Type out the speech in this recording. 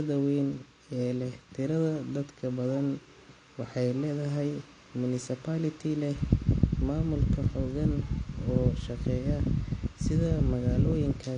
weyn ee leh tirada dadka badan waxay leedahay municipality leh maamulka xooggan oo ka shaqeeya sidii magaalooyinkaasi